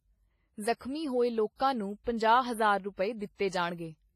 ਜਖ਼ਮੀ ਹੋਏ ਲੋਕਾਂ ਨੂੰ ਪੰਜਾਹ ਹਜ਼ਾਰ ਰੁਪਏ ਦਿੱਤੇ ਜਾਣਗੇ।